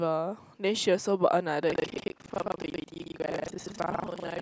then she also bought another cake from twenty grammes it's one whole nine